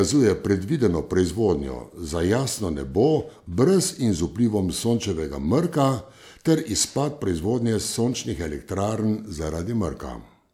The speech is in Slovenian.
prikazuje predvideno proizvodnjo za jasno nebo brez in z vplivom Sončevega mrka ter izpad proizvodnje sončnih elektrarn zaradi mrka.